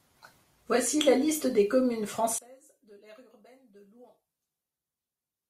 Voici la liste des communes françaises de l'aire urbaine de Louhans.